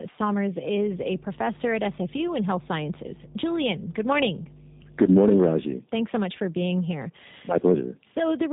Somers is a professor at SFU in health sciences. Julian, good morning. Good morning, Raji. Thanks so much for being here. My pleasure. So, the